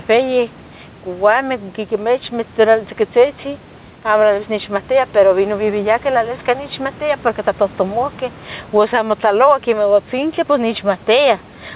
vehveyin Coumeh o quiquimichmeh tzocotzitzin amo. lalivis nechmahtiah, pero inun viviyaque. lalis que nechmoahtiah porque hasta. tohtomouqueh, ua semotlaloua quemeh. ohtzintle pos nichmahtiah